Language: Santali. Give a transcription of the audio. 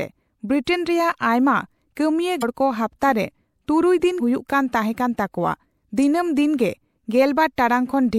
ᱵᱨᱤᱴᱮᱱ ᱨᱮᱭᱟᱜ ᱟᱭᱢᱟ ᱠᱟᱹᱢᱭᱟᱹ ᱦᱚᱲᱠᱚ ᱦᱟᱯᱛᱟ ᱨᱮ ᱛᱩᱨᱩᱭ ᱫᱤᱱ ᱦᱩᱭᱩᱜ ᱠᱟᱱ ᱛᱟᱦᱮᱸᱠᱟᱱ ᱛᱟᱠᱚᱣᱟ, ᱫᱤᱱᱟᱹᱢ ᱫᱤᱱ ᱜᱮ ᱜᱮᱞᱵᱟᱨ ᱴᱟᱲᱟᱝ ᱠᱷᱚᱱ